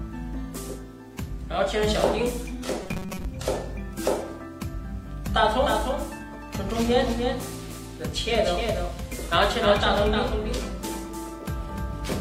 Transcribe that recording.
然后切成小丁，大葱从中间给它切一刀，然后切成大葱丁。